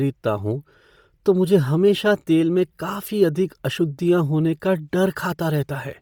खरीदता हूँ तो मुझे हमेशा तेल में काफी अधिक अशुद्धियाँ होने का डर खाता रहता है।